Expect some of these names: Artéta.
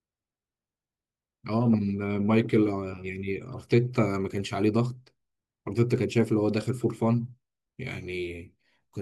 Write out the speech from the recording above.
اه من مايكل آه، يعني ارتيتا ما كانش عليه ضغط ارتيتا كان شايف اللي هو داخل فور فان يعني كنت